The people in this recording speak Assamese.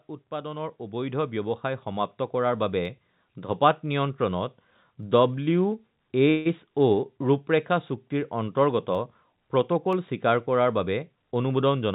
উৎপাদনৰ অবৈধ ব্যৱসায় সমাপ্ত কৰাৰ বাবে ধঁপাত নিয়ন্ত্ৰণত ডব্লিউএইচঅ ৰূপৰেখা চুক্তিৰ অন্তৰ্গত প্ৰটকল স্বীকাৰ কৰাৰ বাবে অনুমোদন